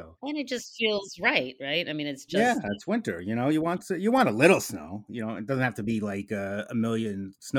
So, and it just feels right, right? I mean, it's it's just yeah, it's winter. You know, you want to, you want a little snow. You know, it doesn't have to be like uh, a million